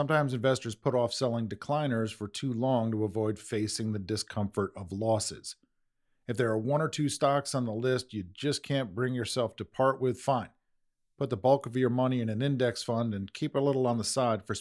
Sometimes investors put off selling decliners for too long to avoid facing the discomfort of losses. If there are one or two stocks on the list you just can't bring yourself to part with, fine. Put the bulk of your money in an index fund and keep a little on the side for